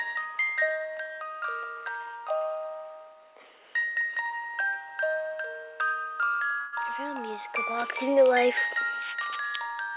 I found musical box into life.